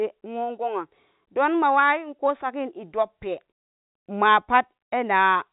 gwo gowan, don mawawin sagin doppe ma pat ena